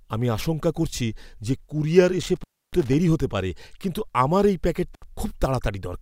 আমি আশঙ্কা করছি যে কুরিয়ার দেরি হতে পারে, কিন্তু আমার এই প্যাকেটটা খুব তাড়াতাড়ি দরকার।